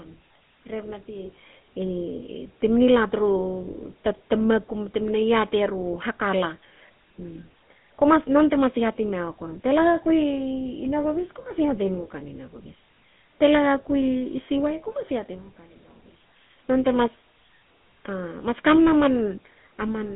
rebna timni la ta ma man ta makum temne yateru hakala. Komas, nonte mas yati megaku. tela gaku i nagovis. ko mas yati enugu aka ni nagovis. tela gakui siwai komas yati enga ka ni siwai. Nonte mas kamna man-